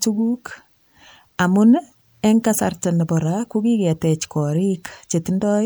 tukuk amun eng kasarta nebo raa ko kiketeech korik chetindoi